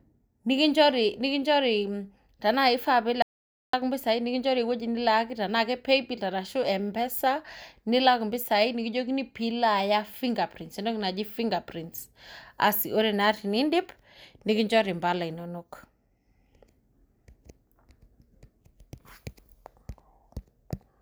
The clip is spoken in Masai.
tenakifaa piikinjori impisai nilo ewoji nilak tenaa ke paybill tenaa ashu mpesa nilak impisai nikijokini piilo aya finger prints entoki naji finger prints asi ore naa teniidip nikinjori imbala inonok.